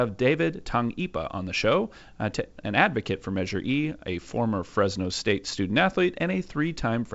David Tangipa on the show, uh, t- an advocate for Measure E, a former Fresno State student athlete, and a three time